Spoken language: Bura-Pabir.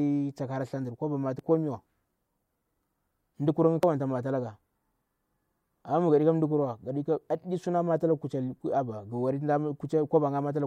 takhi hara tsthandr koɓa mati komaiwa, mdikurung kawau anta matalaga; amma migha deka mili kurwa ghiwari tu koba amata laga